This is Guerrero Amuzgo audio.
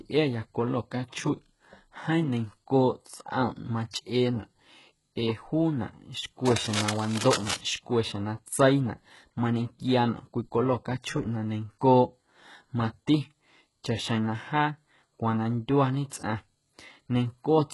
mantꞌiaya colo cachuiꞌ jeeⁿ neiⁿncooꞌ tsꞌomꞌ machꞌeenaꞌ ee juunaꞌ xcwe xjeⁿ na wandoꞌnaꞌ xcwe xjeⁿ na tseiinaꞌ mañequiaanaꞌ cwii colo cachuiꞌ na neiⁿncooꞌ mati chaꞌxjeⁿ na jaa cwaaⁿ na ndyuañe tsꞌaⁿ neiⁿnco